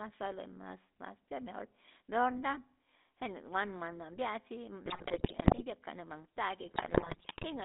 mas sale mas mas ya mejor nta, jenä wan wanapya'tzi, nä't manh ntzäki äj ntitya'p ka't nä manh ta'ke, ka't nä't manh jinhä